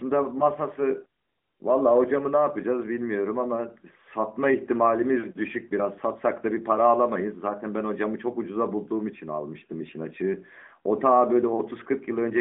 aslında masası Vallahi hocamı ne yapacağız bilmiyorum ama satma ihtimalimiz düşük biraz. Satsak da bir para alamayız. Zaten ben hocamı çok ucuza bulduğum için almıştım işin açığı. O ta böyle 30-40 yıl